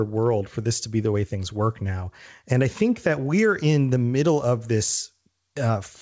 world for this to be the way things work now. And I think that we're in the middle of this uh,